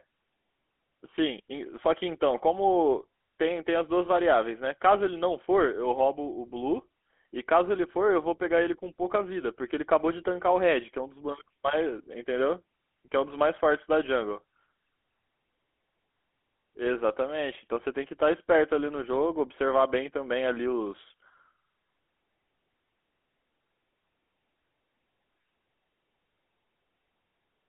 Sim, em- só que então, como tem, tem as duas variáveis, né? Caso ele não for, eu roubo o Blue. E caso ele for, eu vou pegar ele com pouca vida, porque ele acabou de tancar o Red, que é um dos bonecos mais, entendeu? Que é um dos mais fortes da jungle. Exatamente. Então você tem que estar esperto ali no jogo, observar bem também ali os.